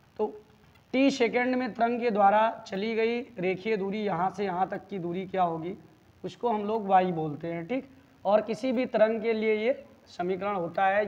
तो T second में तरंग के द्वारा चली गई रेखीय दूरी यहाँ से यहाँ तक की दूरी क्या होगी उसको हम लोग वाई बोलते हैं ठीक और किसी भी तरंग के लिए ये समीकरण होता है